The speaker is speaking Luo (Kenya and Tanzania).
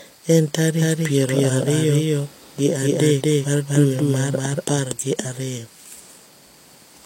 en tarik piero ariyo gi adek mar dwe mar apar gi ariyo?